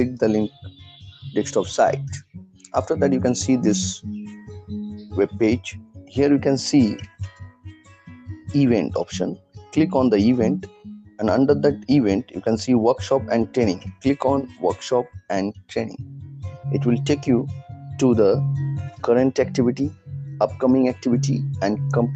click the link desktop site after that you can see this web page here you can see event option click on the event and under that event you can see workshop and training click on workshop and training it will take you to the current activity upcoming activity and